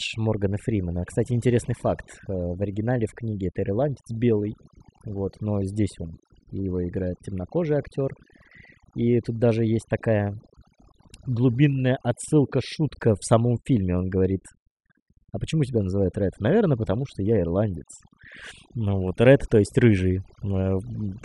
Моргана Фримена. Кстати, интересный факт. В оригинале в книге это ирландец белый, вот, но здесь он его играет темнокожий актер. И тут даже есть такая глубинная отсылка-шутка в самом фильме. Он говорит, а почему тебя называют Ред? Наверное, потому что я ирландец. Ну вот, Ред, то есть рыжий. Э,